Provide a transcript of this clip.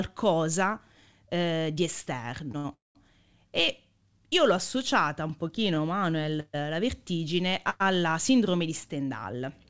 qualcosa eh, di esterno. E io l'ho associata un pochino, Manuel, eh, la vertigine alla sindrome di Stendhal.